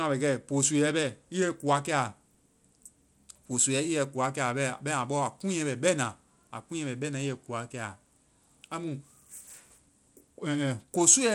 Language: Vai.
a bɛ kɛ, poo soiiɛ bɛ. I yɛi ko wa kɛ a. Po soiiɛ i yɛ i ko wa kɛa. Bɛma a bɔ kunyɛ bɛ bɛna. A kunyɛ bɛ bɛna. I yɛ i ko wa kɛa. Amu ɛŋ, ɛŋ ko soiiɛ